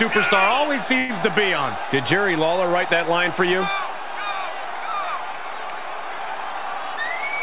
superstar always seems to be on. Did Jerry Lawler write that line for you?